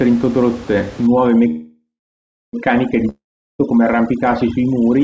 introdotte nuove meccaniche di come arrampicarsi sui muri e gli scatti.